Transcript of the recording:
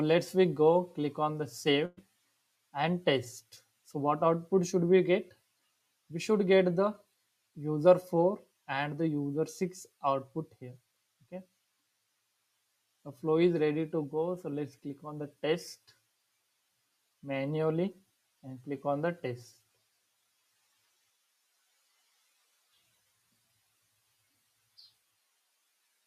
let's we go click on the save and test so what output should we get we should get the user 4 and the user 6 output here okay the flow is ready to go so let's click on the test manually and click on the test